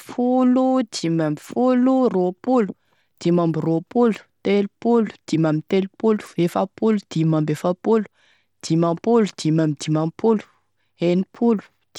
folo, dimy ambe folo, roapolo, dimy ambe roapolo, telopolo, dimy ambe telopolo, efapolo, dimy ambe efapolo, dimampolo, dimy ambe dimampolo, enipolo,